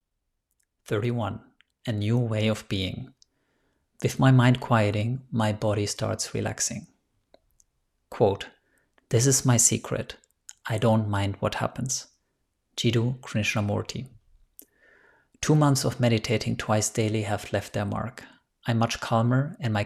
31. A new way of being. With my mind quieting, my body starts relaxing. Quote, This is my secret. I don't mind what happens. Jiddu Krishnamurti. Two months of meditating twice daily have left their mark. I'm much calmer, and my